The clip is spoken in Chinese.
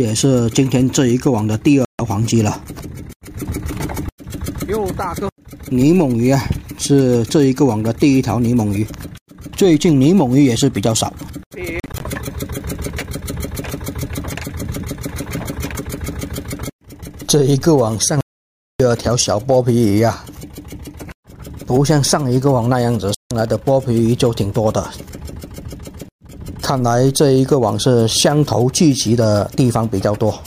也是今天这一个网的第二黄鸡了。又大个尼猛鱼啊！是这一个网的第一条尼檬鱼，最近尼檬鱼也是比较少。这一个网上二条小剥皮鱼呀，不像上一个网那样子来的剥皮鱼就挺多的。看来这一个网是乡头聚集的地方比较多。